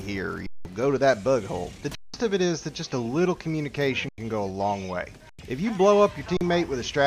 here, you go to that bug hole. The gist of it is that just a little communication can go a long way. If you blow up your teammate with a